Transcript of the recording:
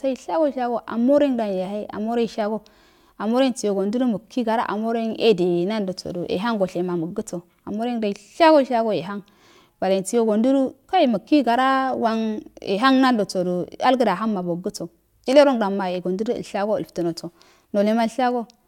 ishago ieshago almowre ngdau yahe almmor reishaso almor ensiyo gondado mukigi almorten edinadaso du yehansoshe ma mug aso almarrengdon isheg shaso yehan gwaleron yo gondədu kou mukkuyi gara wan yehan nadosodu aldə dahan ma mugaso ijlerongdon ma anda dulshasoi noso nole malshago